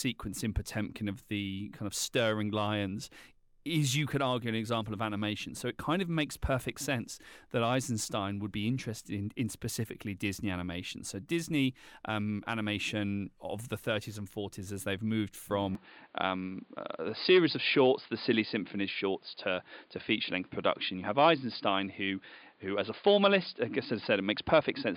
sequence in Potemkin of the kind of stirring lions, is, you could argue, an example of animation. So it kind of makes perfect sense that Eisenstein would be interested in, in specifically Disney animation. So Disney um, animation of the 30s and 40s, as they've moved from um, a series of shorts, the Silly Symphonies shorts, to, to feature length production. You have Eisenstein, who, who, as a formalist, I guess as I said, it makes perfect sense